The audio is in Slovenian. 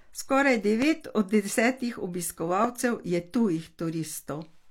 Skoraj devet od desetih obiskovalcev je tujih turistov.